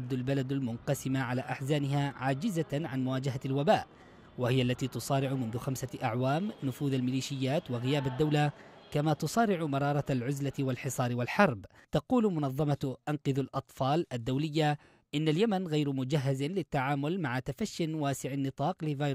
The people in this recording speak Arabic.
البلد المنقسمة على أحزانها عاجزة عن مواجهة الوباء وهي التي تصارع منذ خمسة أعوام نفوذ الميليشيات وغياب الدولة كما تصارع مرارة العزلة والحصار والحرب تقول منظمة أنقذ الأطفال الدولية إن اليمن غير مجهز للتعامل مع تفش واسع النطاق لفيروس